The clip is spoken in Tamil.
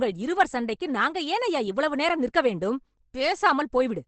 உங்கள் இருவர் சண்டைக்கு நாங்க ஏனைய்யா இவ்வளவு நேரம் நிற்க வேண்டும்.. பேசாமல் போய்விடு